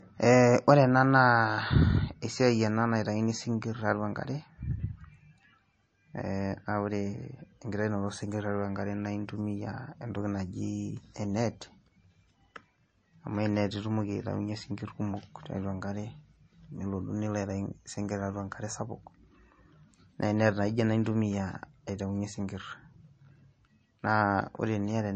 Ee ore ena naa esiai ena naitayuni sinkie atua enkare. naa ore enkitaunoto isinkir tiatua enkare naa intumia e net amu e net itumoki aitayunye sinkie kumok, tiatua enkare nilotu Nilo aitayu sinkie tiatua enkare sapuk, naa e net naijo e a intumia aitayunye sinkir naa ore teniata